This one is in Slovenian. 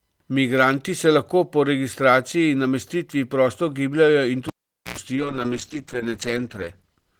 Migranti se lahko po registraciji in namestitvi prosto gibljejo in zapustijo namestitvene centre.